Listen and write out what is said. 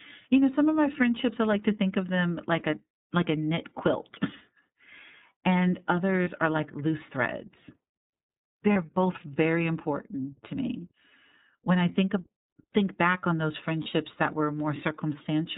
You know, some of my friendships, I like to think of them like a, like a knit quilt and others are like loose threads. They're both very important to me. When I think think back on those friendships that were more circumstantial